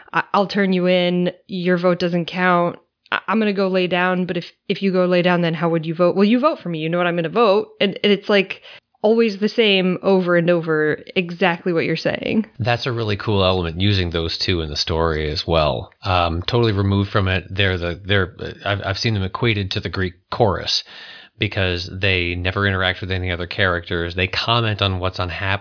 I- will turn you in. Your vote doesn't count. I- am going to go lay down. But if, if you go lay down, then how would you vote? Well, you vote for me. You know what I'm going to vote. And, and it's like always the same over and over exactly what you're saying that's a really cool element using those two in the story as well um, totally removed from it they're the they're I've, I've seen them equated to the greek chorus because they never interact with any other characters. They comment on what's hap